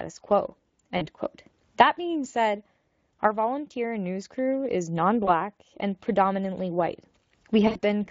quo, end quote. That being said, our volunteer and news crew is non black and predominantly white. We have been